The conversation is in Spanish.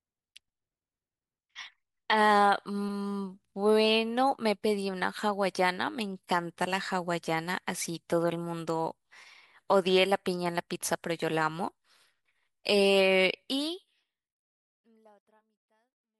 Ah, mm, bueno, me pedí una hawaiana. Me encanta la hawaiana. Así todo el mundo odié la piña en la pizza, pero yo la amo. Eh, y la otra mitad me